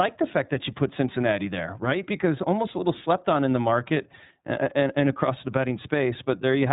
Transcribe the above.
like the fact that you put Cincinnati there, right? Because almost a little slept on in the market and, and across the betting space, but there you